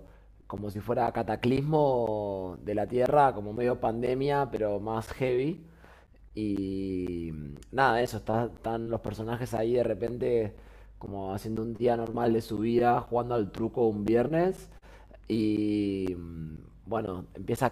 como si fuera cataclismo de la Tierra, como medio pandemia, pero más heavy. Y nada, eso, está- están los personajes ahí de repente como haciendo un día normal de su vida, jugando al truco un viernes. Y mm, bueno, empieza a